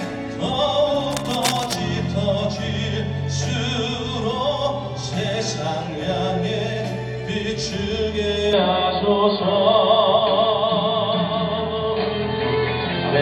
비추게 하소서 아멘 네,